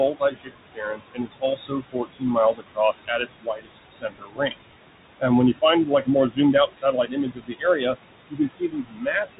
bullseye shape appearance and is also 14 miles across at its widest center ring. And when you find like a more zoomed out satellite image of the area, you can see these massive